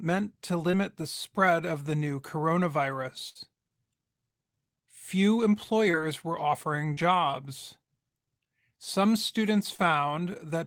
meant to limit the spread of the new coronavirus. Few employers were offering jobs some students found that